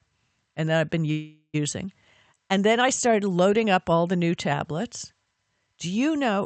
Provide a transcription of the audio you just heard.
and that I've been using. And then I started loading up all the new tablets. Do you know?